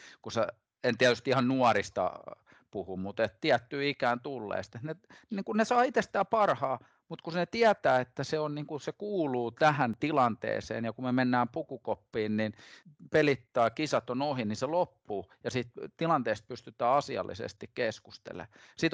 kun sä, en tietysti ihan nuorista puhu, mutta et tietty ikään tulleesta. Ne, niin kun ne saa itsestään parhaa, mutta kun ne tietää, että se, on, niin kun se kuuluu tähän tilanteeseen ja kun me mennään pukukoppiin, niin pelittää, kisat on ohi, niin se loppuu ja sit tilanteesta pystytään asiallisesti keskustelemaan. Sitten